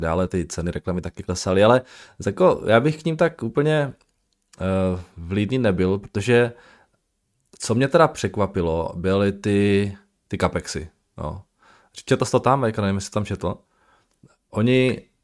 dále, ty ceny reklamy taky klesaly, ale jako já bych k ním tak úplně uh, vlídný nebyl, protože uh, co mě teda překvapilo, byly ty, ty kapexy. No. Četl jsi to tam, Vejka, nevím, jestli tam četl. Oni,